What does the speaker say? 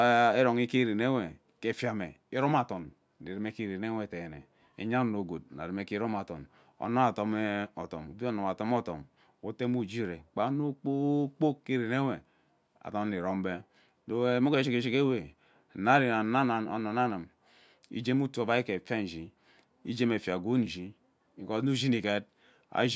Ea irong ke rem nwe ke efiame irome adom ini rume gee rene deene ano gwood ami rume ke irome adon amo ewe adom adom obie ono we adom odom we ute me ugere ano kpoo kpok ke renewe adon nne rombe thy enuke shigi shigi ewe ano ane ona nnanum igae mme utu ovai gee efia nshi igee mma efia gwood nshi because nne ushi une get a